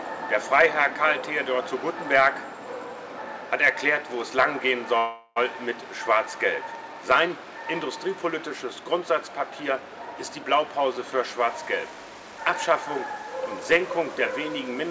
der Freiherr Karl Theodor zu Guttenberg, hat erklärt, wo es langgehen soll mit Schwarz-Gelb. Sein industriepolitisches Grundsatzpapier ist die Blaupause für Schwarz-Gelb. Abschaffung Senkung der wenigen Mindestlöhne,